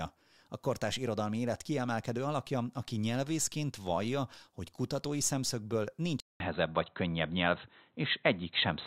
A kortás irodalmi élet kiemelkedő alakja, aki nyelvészként vallja, hogy kutatói szemszögből nincs nehezebb vagy könnyebb nyelv, és egyik sem